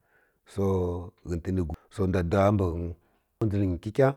so ghətən gur ndw dow mbi ghəngiw kodʒil nyi kəkah